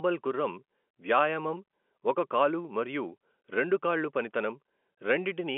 pommel గుర్రం వ్యాయామం, ఒక కాలు మరియు రెండు కాళ్ళు పనితనం, రెండింటినీ